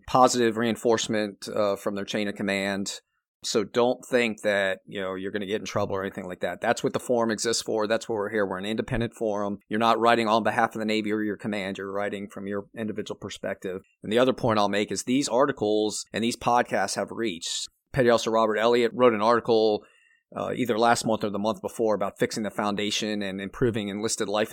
positive reinforcement uh, from their chain of command. So don't think that, you know, you're going to get in trouble or anything like that. That's what the forum exists for. That's what we're here. We're an independent forum. You're not writing on behalf of the Navy or your command. You're writing from your individual perspective. And the other point I'll make is these articles and these podcasts have reached. Petty Officer Robert Elliott wrote an article uh, either last month or the month before about fixing the foundation and improving enlisted life